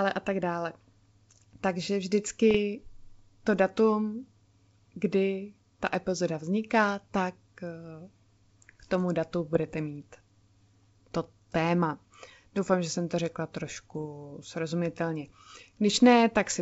a tak dále. Takže vždycky to datum, kdy ta epizoda vzniká, tak eh, k tomu datu budete mít to téma. Doufám, že jsem to řekla trošku srozumitelně. Když ne, tak si